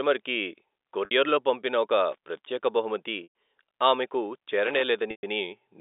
కస్టమర్కి కొరియర్లో పంపిన ఒక ప్రత్యేక బహుమతి ఆమెకు చేరనేలేదని విని